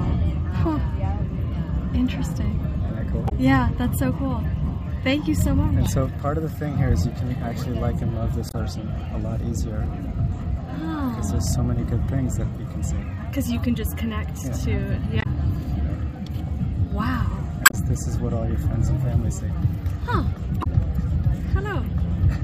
Huh. Interesting. Isn't that cool? Yeah, that's so cool. Thank you so much. And so part of the thing here is you can actually like and love this person a lot easier. Because ah. oh. there's so many good things that you can see. Because you can just connect yeah. to, yeah. Wow. is this is what all your friends and family say. Huh. Hello.